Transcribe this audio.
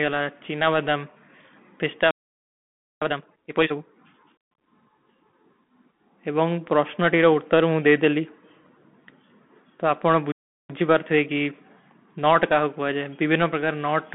ଚୀନା ବାଦାମ, ପିସ୍ତା ବାଦାମ।